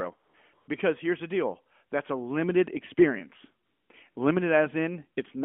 grow because here's the deal that's a limited experience limited as in it's